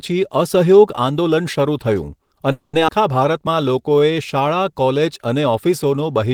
પછી અસહયોગ આંદોલન શરૂ થયું અને આખા ભારતમાં લોકોએ શાળા, કોલેજ અને ઑફિસોનો